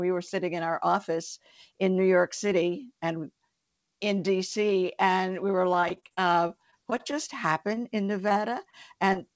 we were sitting in our office in New York City and in DC, and we were like, uh, what just happened in Nevada? And does